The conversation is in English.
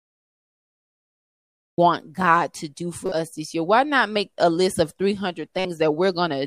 want God to do for us this year. Why not make a list of 300 things that we're going to